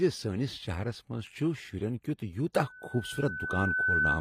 ز سٲنس شہرس منٛز چھ شرین کیتھ یوتاہ خوبصورت دکان کھولنہٕ